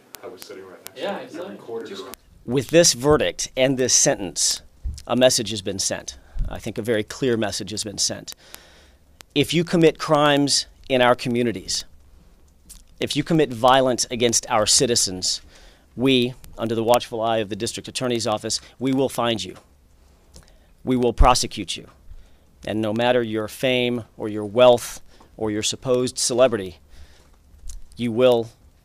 was sitting right next yeah, to exactly. Just... With this verdict and this sentence, a message has been sent. I think a very clear message has been sent. If you commit crimes in our communities, if you commit violence against our citizens, we, under the watchful eye of the district attorney's office, we will find you. We will prosecute you. And no matter your fame or your wealth or your supposed celebrity, you will